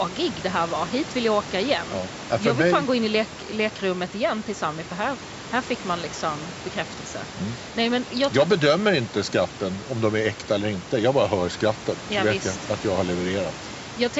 gig det här var, hit vill jag åka igen. Ja. jag vill fan gå in i lek, lekrummet igen till Sami för här, här fick man liksom bekräftelse. Mm. Nej, men jag, jag bedömer inte skratten om de är äkta eller inte, jag bara hör skratten. Så ja, vet jag att jag har levererat. Jag